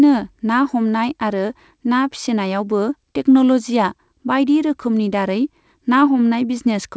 ना हमनाय आरो ना फिसिनायावबो टेकन'लजिया बायदि रोकोमनि दारै ना हमनाय बिजिनेसखौ